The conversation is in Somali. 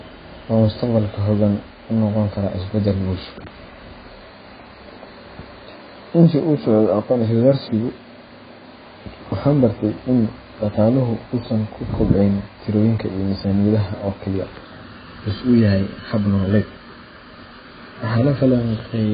oo mustaqbalka hoggaan u noqon kara isbeddel bulsho. Intii uu socdo aqoon-is-weydaarsigu, waxaan bartay in dhaqaaluhu uusan ku koobnayn tirooyinka iyo miisaaniyadaha oo keliya, balse uu yahay hab nololeed. Waxaa la falanqeeyay